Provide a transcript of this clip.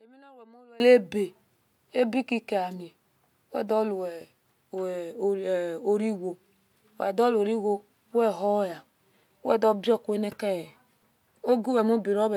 amina uwemouebe ebikaki ami wedo weorewo wedoweiwo wedohuea wedovovenogi ni ogi awemoboron